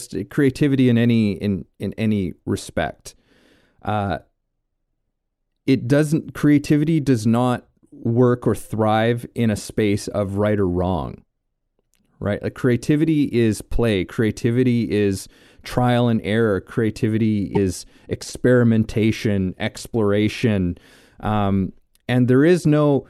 creativity in any in in any respect uh, it doesn't creativity does not work or thrive in a space of right or wrong, right? Like creativity is play, creativity is trial and error, creativity is experimentation, exploration. Um, and there is no